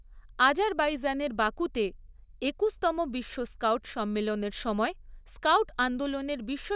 আজারবাইজানের বাকুতে একুশতম বিশ্ব স্কাউট সম্মেলনের সময় স্কাউট আন্দোলনের বিশ্ব